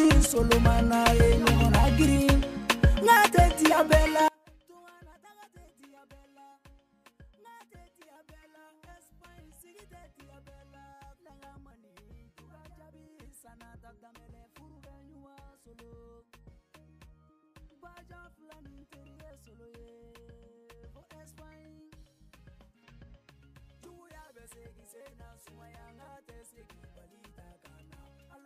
solomana e ɲɔgɔnna giri ya bela towanataka teti ya bela nga teti ya bela espagne sigi teti ya bela nanga mani tukajabisana takdamele furu be ɲuman solo bajan filani teriye solo ye fo espagne juguya bɛ segi sena sumaya nga tɛ segi bali ta ka na ala